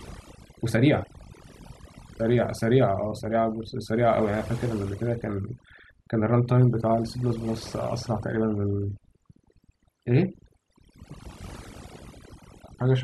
وسريعة سريعة سريعة اه سريعة بس- سريعة أوي يعني أنا فاكر إن قبل كده كان كان الران تايم بتاع السي بلس بلس أسرع تقريبا من إيه؟ حاجه